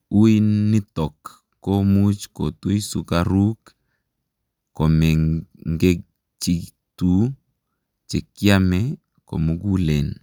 uinitok komuuch kotui sukaruuk komengechituu chekiamee komuguleen